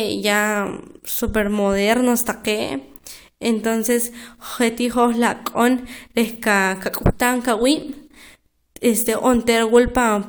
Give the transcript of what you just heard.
ya súper modernos taqee' entonces je'tii hoj la ak'on reh qa qak'uhtaam awiib' este onteera wula pan